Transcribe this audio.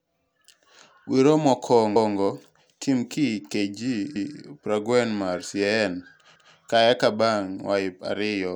Wiro mokwongo tim gi KG prangwen mar CAN ka eka bang wige ariyo